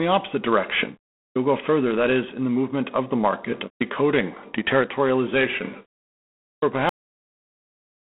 the opposite direction? To go further, that is, in the movement of the market, decoding, deterritorialization. For perhaps